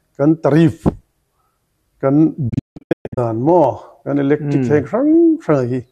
kan tarif kan bil pek dan mo kan electric mm. heng rang rang hi